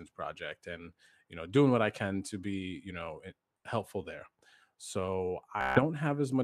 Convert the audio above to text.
project and, you know, doing what I can to be, you know, helpful there. So I don't have as